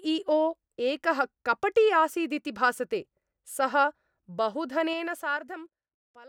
E O एकः कपटी आसीदिति भासते, सः बहुधनेन सार्धं